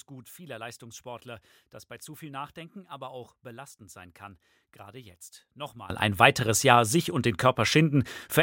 vieler Leistungssportler, das bei zu viel Nachdenken aber auch belastend sein kann, gerade jetzt. Nochmal ein weiteres Jahr sich und den Körper schinden für